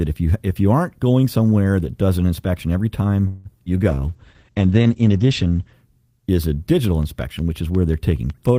that if you if you aren't going somewhere that does an inspection every time you go, and then in addition is a digital inspection, which is where they're taking photographs